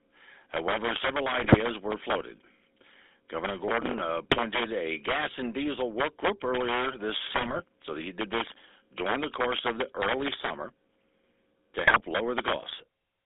However, several ideas were floated. Governor Gordon appointed a gas and diesel work group earlier this summer, so he did this during the course of the early summer to help lower the costs.